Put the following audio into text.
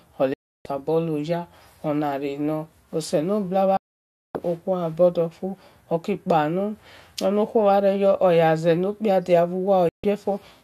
ole sabo loya oselobu bha ghe okhuo gha bodo fo oki kpalo ono-kuo bha re-yo olegha ye lolokpia dia wuwa oghi